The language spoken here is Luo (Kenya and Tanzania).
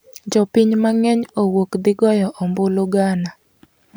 Jopiny mang'eny owuok dhi goyo ombulu Ghana